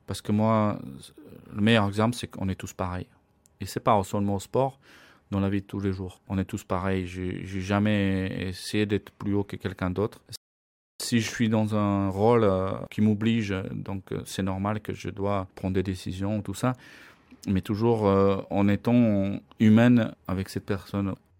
Parce que moi, le meilleur exemple, c'est qu'on est tous pareils. Et c'est pas seulement au sport dans la vie de tous les jours. On est tous pareils. Je n'ai jamais essayé d'être plus haut que quelqu'un d'autre. Si je suis dans un rôle euh, qui m'oblige, donc euh, c'est normal que je dois prendre des décisions, tout ça, mais toujours euh, en étant humaine avec cette personne.